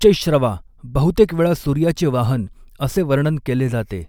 उच्चैःश्रवा बहुतेक वेळा सूर्याचे वाहन असे वर्णन केले जाते.